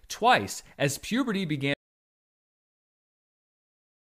twice as puberty began long